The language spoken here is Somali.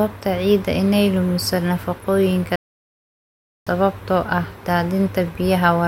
Sababta ciidda inay lumiso nafaqooyinka sababtoo ah daadinta biyaha